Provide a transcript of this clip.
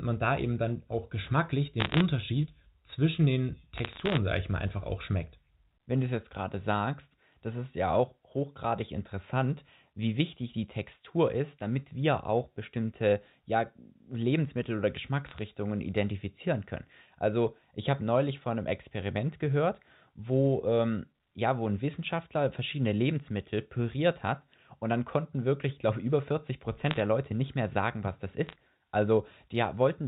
man da eben dann auch geschmacklich den Unterschied zwischen den Texturen, sage ich mal, einfach auch schmeckt. Wenn du es jetzt gerade sagst, das ist ja auch hochgradig interessant, wie wichtig die Textur ist, damit wir auch bestimmte ja, Lebensmittel oder Geschmacksrichtungen identifizieren können. Also ich habe neulich von einem Experiment gehört, wo, ähm, ja, wo ein Wissenschaftler verschiedene Lebensmittel püriert hat und dann konnten wirklich, ich glaube, über 40 Prozent der Leute nicht mehr sagen, was das ist. Also die wollten